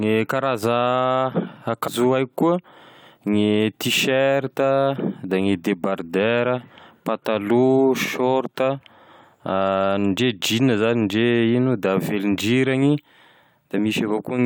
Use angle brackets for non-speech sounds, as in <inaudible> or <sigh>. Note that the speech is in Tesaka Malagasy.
Gne karaza akanzo haiko koa gny tiserta de gne debardera, patalo, sôrta, <hesitation> ndre jean zany ndre ino moa da velondrirany da misy avao koa